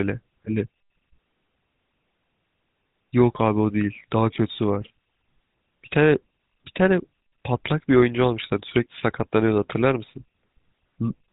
böyle. Hani Yok abi o değil. Daha kötüsü var. Bir tane bir tane patlak bir oyuncu almışlardı. Sürekli sakatlanıyordu hatırlar mısın? Hı.